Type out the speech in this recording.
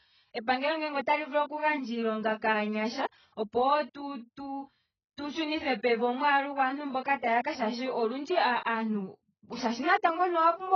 epangelone otali vulu okugandja iilonga kaanyasha opo tu- tu- tu tshunithe pevi omwaalu gwantu mbeyaka, shaashi olundji omuntu natango owa pumbwa